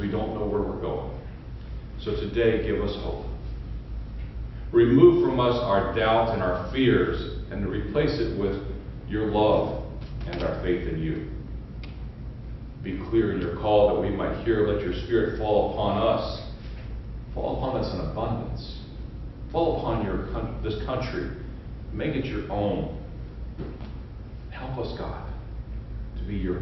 we don't know where we're going. So today, give us hope. Remove from us our doubt and our fears and replace it with your love and our faith in you be clear in your call that we might hear. Let your spirit fall upon us. Fall upon us in abundance. Fall upon your this country. Make it your own. Help us, God, to be your